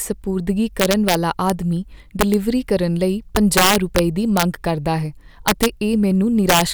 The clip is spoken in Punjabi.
ਸਪੁਰਦਗੀ ਕਰਨ ਵਾਲਾ ਆਦਮੀ ਡਿਲੀਵਰੀ ਕਰਨ ਲਈ ਪੰਜਾਹ ਰੁਪਏ, ਦੀ ਮੰਗ ਕਰਦਾ ਹੈ ਅਤੇ ਇਹ ਮੈਨੂੰ ਨਿਰਾਸ਼